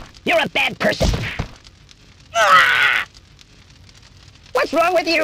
You're a bad person. Ah! What's wrong with you?